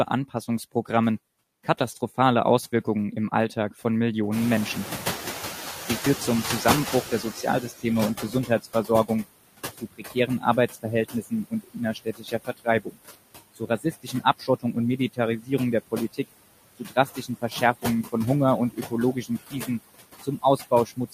Strukturanpassungsprogrammen katastrophale Auswirkungen im Alltag von Millionen Menschen. Sie führt zum Zusammenbruch der Sozialsysteme und Gesundheitsversorgung, zu prekären Arbeitsverhältnissen und innerstädtischer Vertreibung, zu rassistischen Abschottung und Militarisierung der Politik, zu drastischen Verschärfungen von Hunger und ökologischen Krisen, zum Ausbau schmutziger